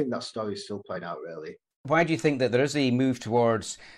that story is still playing out, really. Why do you think that there is a move towards